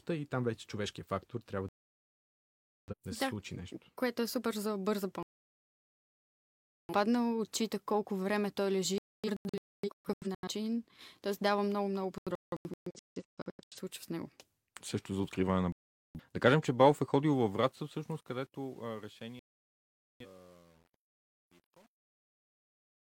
и там вече човешкият фактор трябва да се да, случи нещо. Което е супер за бърза помощ, паднал, отчита колко време той лежи, мърда ли, по какъв начин. Тоест дава много-много подробна информация за това, което се случва с него също за откриване на Да кажем, че Балф е ходил във врата, всъщност, където а, решението а, Вивком. А, решението за